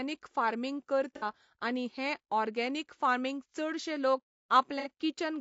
farming करता आनी हें ऑर्गेनिक फार्मींग चडशे लोक आपलें किचन